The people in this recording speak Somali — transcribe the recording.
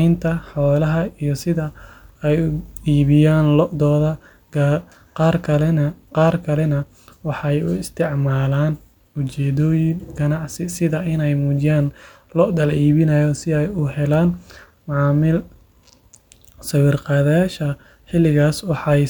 xoolaha iyo sida ay u iibiyaan lo’dooda qaar kalena waxay u isticmaalaan ujeeddooyin ganacsi sida inay muujiyaan lo’da la iibinayo si ay u helaan macaamiil sawir qaadashada xilligaas waxay